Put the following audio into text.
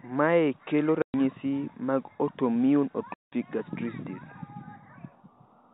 Mae kelo ranyisi mag autoimmune atrophic gastritis.